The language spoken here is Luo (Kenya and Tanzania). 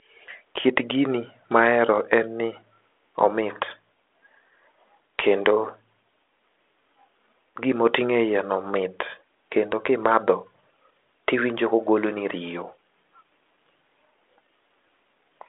Kit gini ma ahero en ni omit kendo gimoting'e iye no mit kendo kimadho tiwinjo kogolo ni riyo.